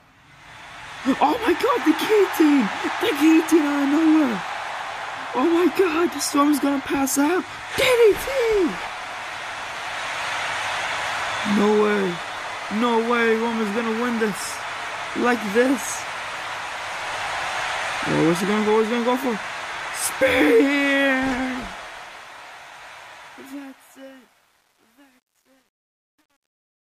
Oh my god, the guillotine! The guillotine out of nowhere! Oh my god, the storm is gonna pass out! DDT! No way! No way Roman's gonna win this! Like this! Oh, what's he gonna go? What's he gonna go for? Spear! That's it! That's it! Counter left!